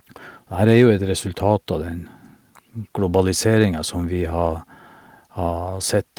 Det her er jo et resultat av den globaliseringen som vi har har sett,